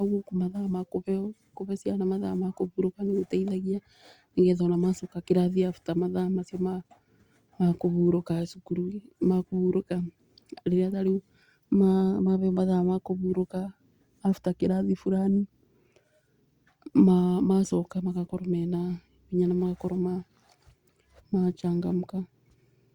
Koguo mathaa ma kũbeo, kũbe ciana mathaa ma kũbũrũka nĩ gũteithagia nĩ getha ona macoka kĩrathi after mathaa macio ma kũhurũka cukũru-inĩ, makũhúurũka, rĩrĩa tarĩu mabeo mathaa ma kũburũka after kĩrathi burani macoka makorwo mena hinya na makorwo machangamka.